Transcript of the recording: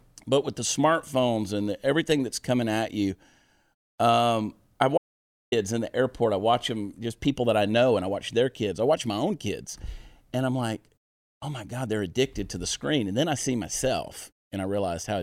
But with the smartphones and the, everything that's coming at you, um, I watch kids in the airport. I watch them, just people that I know, and I watch their kids. I watch my own kids. And I'm like, oh my God, they're addicted to the screen. And then I see myself and I realize how